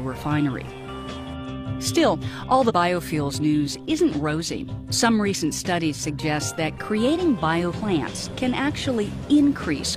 refinery. Still, all the biofuels news isn't rosy. Some recent studies suggest that creating biofuels from plants can actually increase